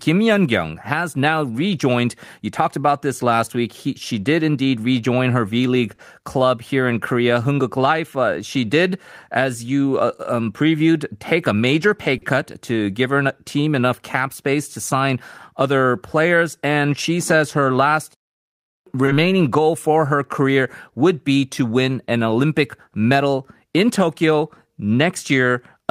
Kim Yeon-koung has now rejoined. You talked about this last week. He, she did indeed rejoin her V League club here in Korea, Heungkuk Life. she did, as you um, previewed, take a major pay cut to give her team enough cap space to sign other players. And she says her last remaining goal for her career would be to win an Olympic medal in Tokyo next year,